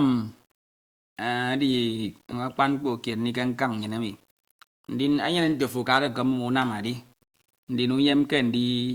edi akpan mkpo kied mi ke nkan nnyin euñ, ndin enyene nte ofo akade ekemum unam edi, ndin uyemke.